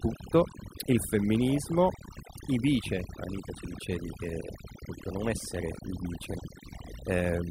tutto, il femminismo, i vice, Anita ci dicevi che appunto non essere i vice, ehm,